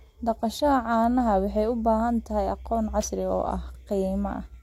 Dhaqashada caanaha waxay u baahan tahay aqoon casri ah oo qadiimi ah.